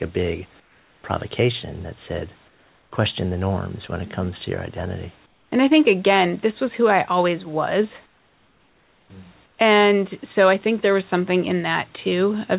a big provocation that said, question the norms when it comes to your identity. And I think, again, this was who I always was. Mm. And so I think there was something in that too of